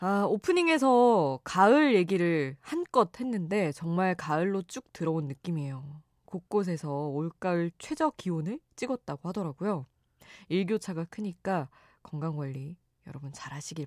아, 오프닝에서 가을 얘기를 한껏 했는데 정말 가을로 쭉 들어온 느낌이에요. 곳곳에서 올가을 최저 기온을 찍었다고 하더라고요. 일교차가 크니까 건강관리 여러분 잘 하시길